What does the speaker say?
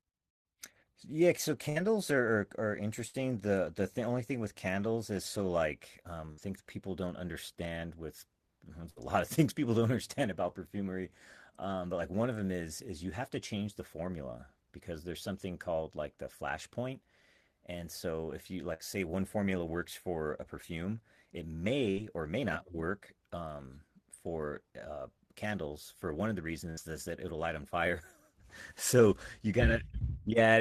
yeah. So candles are are, are interesting. The the th- only thing with candles is so like um, things people don't understand with there's a lot of things people don't understand about perfumery. Um, but like one of them is is you have to change the formula because there's something called like the flash point. And so, if you like, say one formula works for a perfume, it may or may not work um, for uh, candles for one of the reasons is that it'll light on fire. So you gotta, yeah,